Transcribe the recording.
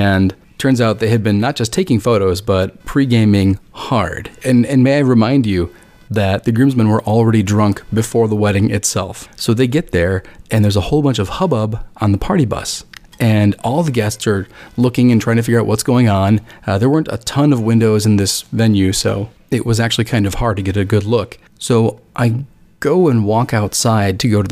and turns out they had been not just taking photos, but pre gaming hard. And, and may I remind you, that the groomsmen were already drunk before the wedding itself. So they get there, and there's a whole bunch of hubbub on the party bus. And all the guests are looking and trying to figure out what's going on. Uh, there weren't a ton of windows in this venue, so it was actually kind of hard to get a good look. So I go and walk outside to go to